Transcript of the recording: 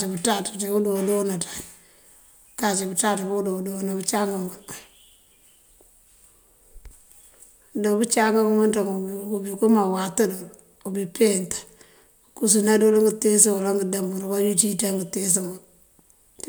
pëţaţ indoo oona bëcángëwël. Dí bëcang bëëmëntáa bun wíkëëmá uwátërël dul biipíiţ ukësënádúl ngëntíisëngun ţi